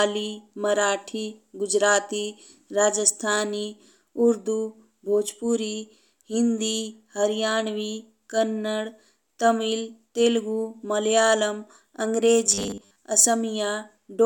Marathi, Gujarati, Rajasthani, Urdu, Bhojpuri, Hindi, Haryanvi, Kannada, Tamil, Telugu, Malayalam, Angrezi, Asamiya,